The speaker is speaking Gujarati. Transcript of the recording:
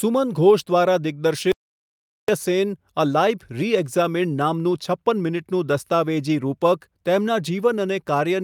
સુમન ઘોષ દ્વારા દિગ્દર્શિત Sen a life reexamined' નામનું છપ્પન મિનિટનું દસ્તાવેજી રૂપક, તેમના જીવન અને કાર્યની